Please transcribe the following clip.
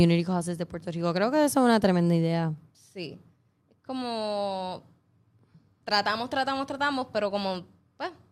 community houses de Puerto Rico. Creo que eso es una tremenda idea. Sí. Es como tratamos, tratamos, tratamos, pero como, pues,